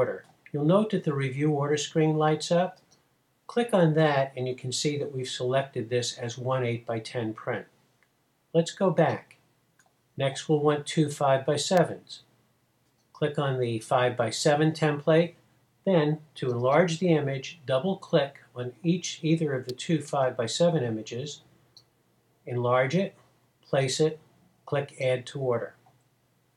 Order. You'll note that the Review Order screen lights up. Click on that and you can see that we've selected this as 1 8 by 10 print. Let's go back. Next we'll want two 5 by 7s click on the 5 by 7 template. Then, to enlarge the image, double-click on each either of the two 5 by 7 images, enlarge it, place it, click Add to Order.